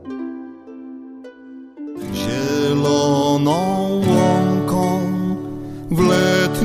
Zielono